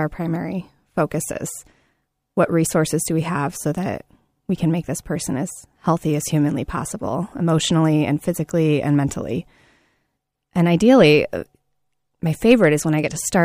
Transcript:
our primary focuses. What resources do we have so that we can make this person as healthy as humanly possible, emotionally and physically and mentally? And ideally, uh, my favorite is when I get to start